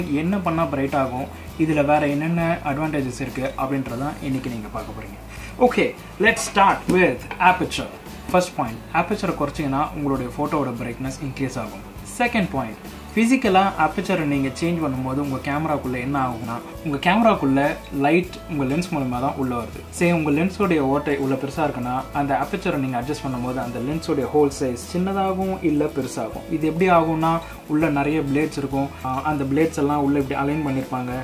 என்ன பண்ணால் பிரைட் ஆகும் இதில் வேறு என்னென்ன அட்வான்டேஜஸ் இருக்குது அப்படின்றதான் இன்னைக்கு நீங்கள் பார்க்க போகிறீங்க okay let start with aperture first point ஆப்பிச்சரை குறைச்சிங்கன்னா உங்களுடைய ஃபோட்டோவோட பிரைட்னஸ் இன்க்ரீஸ் ஆகும் செகண்ட் பாயிண்ட் ஃபிசிக்கலாக அப்பச்சரை நீங்கள் சேஞ்ச் பண்ணும்போது உங்கள் கேமராக்குள்ளே என்ன ஆகும்னா உங்கள் கேமராக்குள்ளே லைட் உங்கள் லென்ஸ் மூலமாக தான் உள்ளே வருது சரி உங்கள் லென்ஸோடைய ஓட்டை உள்ளே பெருசாக இருக்குன்னா அந்த அப்பச்சரை நீங்கள் அட்ஜஸ்ட் பண்ணும்போது அந்த லென்ஸோடைய ஹோல் சைஸ் சின்னதாகவும் இல்லை பெருசாகும் இது எப்படி ஆகும்னா உள்ளே நிறைய பிளேட்ஸ் இருக்கும் அந்த பிளேட்ஸ் எல்லாம் உள்ளே இப்படி அலைன் பண்ணியிருப்பாங்க